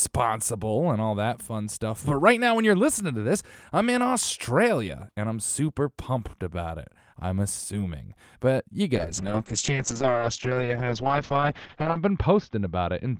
responsible and all that fun stuff. But right now, when you're listening to this, I'm in Australia and I'm super pumped about it. I'm assuming. But you guys know, because chances are Australia has Wi Fi, and I've been posting about it and